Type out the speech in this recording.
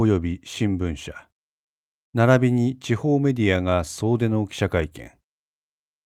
及び新聞社、並びに地方メディアが総出の記者会見。